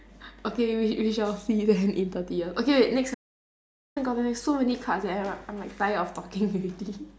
okay we we shall see then in thirty years okay ne~ next my god there are so many cards and I'm like I'm like tired of talking already